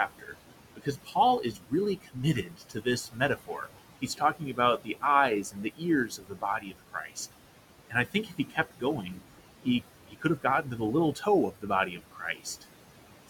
chapter because Paul is really committed to this metaphor. He's talking about the eyes and the ears of the body of Christ. And I think if he kept going, he, he could have gotten to the little toe of the body of Christ.